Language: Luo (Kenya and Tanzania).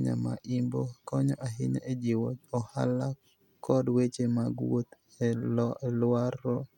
ma yimbo, konyo ahinya e jiwo ohala kod weche mag wuoth e